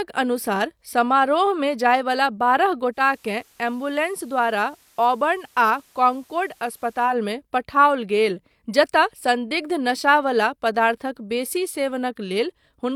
अनुसार, समारोहमे जायवला बारह गोटाकेँ एम्बुलेन्स द्वारा ऑबर्न आ कॉनकॉर्ड अस्पतालमे पठाओल गेल जतय सन्दिग्ध नशावला पदार्थक बेसी सेवनक लेल